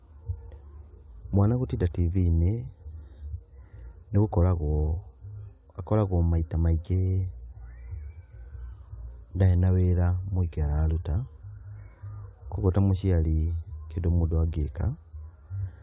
Mwana gũtinda tibi-inĩ akoragwo maita maingĩ ndarĩ na wĩra mũingĩ araruta, koguo ta mũciari kĩndũ mũndũ angĩka